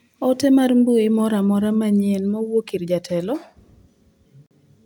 Ote mar mbui moro amora manyien ma owuok ir jatelo?